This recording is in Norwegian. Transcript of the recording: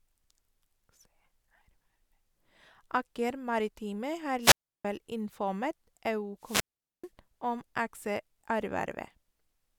Aker Maritime har likevel informert EU-kommisjonen om aksjeervervet.